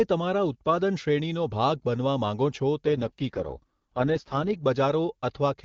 તમારા ઉત્પાદન શ્રેણીનો ભાગ બનવા માંગો છો તે નક્કી કરો અને સ્થાનિક બજારો અથવા